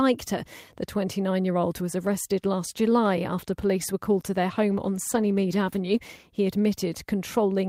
liked her. The 29 year old was arrested last July after police were called to their home on Sunnymead Avenue. He admitted controlling